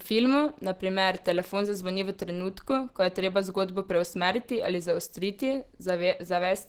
filmu, na primer, telefon zazvoni v trenutku, ko je treba zgodbo preusmeriti ali zaostriti, zavesti